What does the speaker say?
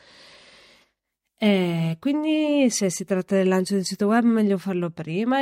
E quindi se si tratta del lancio del sito web meglio farlo prima